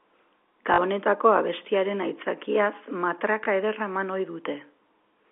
Gabonetako abestiaren aitzakiaz matraka ederra eman ohi dute.